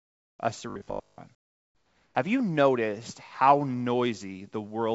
us to reflect on. Have you noticed how noisy the world